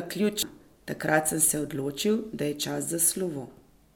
ključna, takrat sem se odločil, da je čas za slovo.